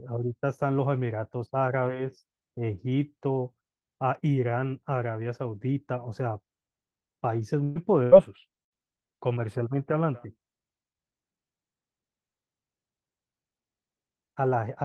ahorita están los Emiratos Árabes, Egipto, a Irán, Arabia Saudita, o sea, países muy poderosos, comercialmente hablando. a la-